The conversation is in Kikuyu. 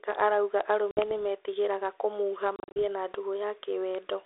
arauga arũme nímetigĩraga kũmuha magĩe na ndũgũ ya kĩwendo